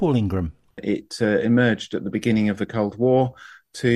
Paul Ingram. It uh, emerged at the beginning of the Cold War to